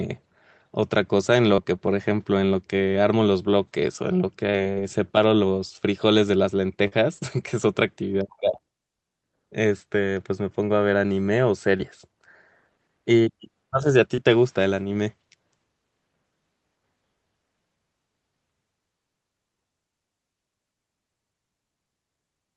otra cosa en lo que, por ejemplo, en lo que armo los bloques o en lo que separo los frijoles de las lentejas, que es otra actividad, este, pues me pongo a ver anime o series. Y no sé si a ti te gusta el anime.